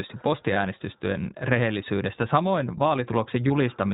postiäänestystyön rehellisyydestä. Samoin vaalituloksen julistamisen